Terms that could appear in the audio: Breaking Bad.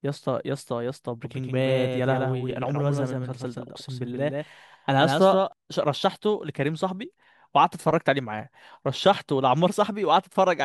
يا اسطى يا اسطى يا اسطى بريكنج باد يا لهوي انا عمري ما ازهق من المسلسل ده اقسم بالله انا يا اسطى ش- رشحته لكريم صاحبي وقعدت اتفرجت عليه معاه رشحته لعمار صاحبي وقعدت اتفرج